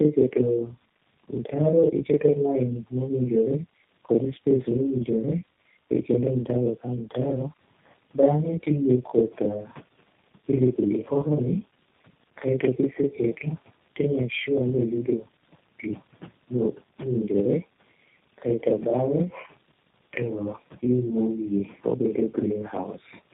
Kiseketo mtaro, iketo lain mowinjore kod space mowinjore ekind mtaro ka mtaro, bange to iyie koth pilipili hoho ni kaito kiseketo to i make sure ni oyudo pii mowinjore kaito bange to iumo wiye obedo greenhouse